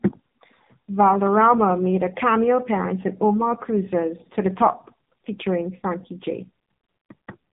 Valderrama made a cameo appearance in Omar Cruz's "To The Top" featuring Frankie J.